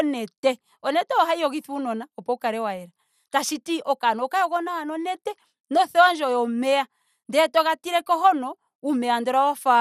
konete. Onete ohayi yogithwa uunona opo wu kale wa yela. tashiti okanona oho ka yogo nawa nonete nothewa ndjo yomeya. ndele toga tileko hono. uumeya andola wafa